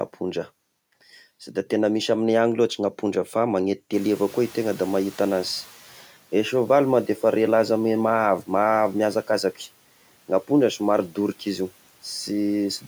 ampondra, sy da tegna misy amignay agny loatry ny ampondra fa magnety tele avao koa i tegna da mahita agnazy, i soavaly mo da efa rehy laza amy maha-maha avy mihazakazaky, ny ampondra somary doriky izy io, sy sy